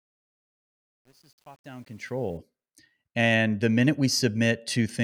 how this is top down control. And the minute we submit to